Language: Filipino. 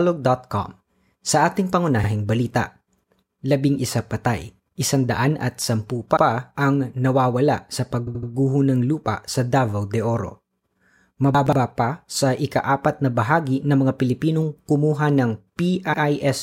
Tagalog.com. Sa ating pangunahing balita, labing isa patay, isandaan at sampu pa ang nawawala sa pagguho ng lupa sa Davao de Oro. Mababa pa sa ikaapat na bahagi ng mga Pilipinong kumuha ng PISA